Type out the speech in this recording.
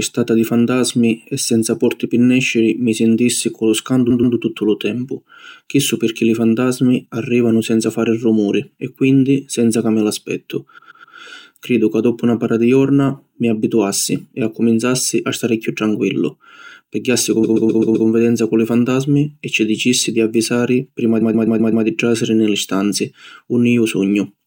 mpistata di fantasmi e senza porti pi nesciri, mi sintissi cu lu scantu tuttu lu tempu. Chissu pirchì li fantasmi arrivanu senza fari rumuri e quindi senza ca mi l’aspettu. Cridu ca doppu na para di jorna mi abbituassi e accuminzassi a stari chiù tranquillu. Pigghiassi cunfidenza cu li fantasmi e ci dicissi di avvisari prima di trasiri ni li stanzi unni iu sugnu